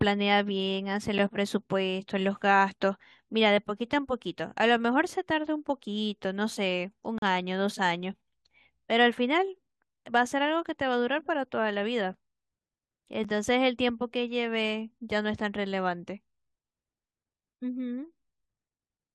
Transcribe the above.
planea bien, hace los presupuestos, los gastos, mira, de poquito en poquito. A lo mejor se tarda un poquito, no sé, un año, dos años, pero al final va a ser algo que te va a durar para toda la vida. Entonces el tiempo que lleve ya no es tan relevante. Ujú,